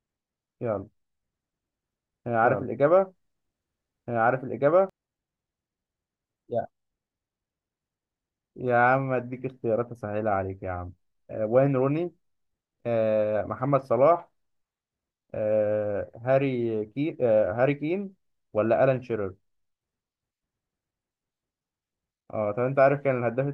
يلا أنا عارف الاجابة يا يا عم اديك اختيارات اسهلها عليك يا عم آه، وين روني آه، محمد صلاح آه، هاري كي آه، هاري كين ولا ألان شيرر اه طب انت عارف كان الهداف